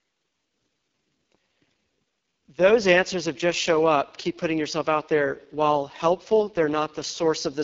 Those answers of just show up, keep putting yourself out there, while helpful, they're not the source of the